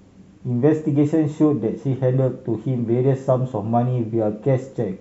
investigation show that she hand to him various sums of money via cash cheques